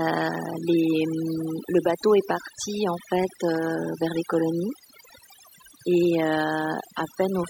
euh, hum, le bateau est parti en fait euh, vers les colonies et euh, a fait